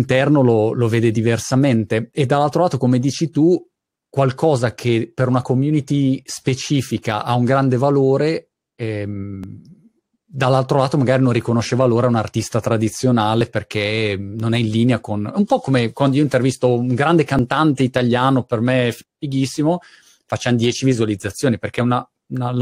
lo, lo vede diversamente e dall'altro lato, come dici tu, qualcosa che per una community specifica ha un grande valore, ehm, dall'altro lato magari non riconosce valore a un artista tradizionale perché ehm, non è in linea con... Un po' come quando io intervisto un grande cantante italiano, per me è fighissimo, facciamo 10 visualizzazioni perché una, una, la